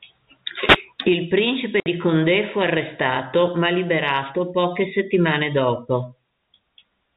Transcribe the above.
Il principe di Condé fu arrestato ma liberato poche settimane dopo.